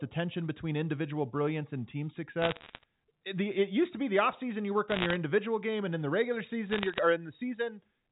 the tension between individual brilliance and team success. It, the, it used to be the offseason, you work on your individual game, and in the regular season, you're, or in the season,